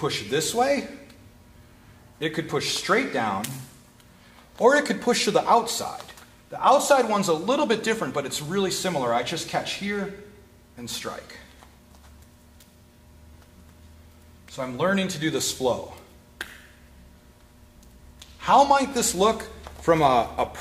push this way, it could push straight down, or it could push to the outside. The outside one's a little bit different, but it's really similar. I just catch here and strike. So I'm learning to do this flow. How might this look from a, a